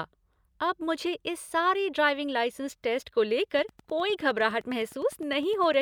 अब मुझे इस सारे ड्राइविंग लाइसेन्स टेस्ट को लेकर कोई घबराहट महसूस नहीं हो